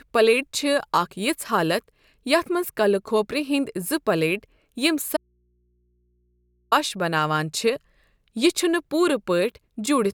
palette چھِ اکھ یِژھ حالت یَتھ منٛز کَلہٕ کھۄپرِ ہندۍ زٕ پلیٹ یِم پش بناوان چھِ یہٕ چُھنہٕ پوُرٕ پٲٹھۍ جُوڈتھ